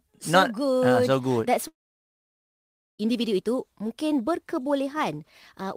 So not, good. Uh, so good. That's individu itu mungkin berkebolehan uh,